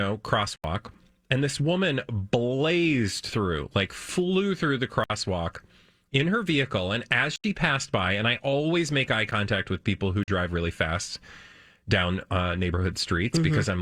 know crosswalk, and this woman blazed through, like flew through the crosswalk in her vehicle. And as she passed by, and I always make eye contact with people who drive really fast down uh, neighborhood streets mm-hmm. because I'm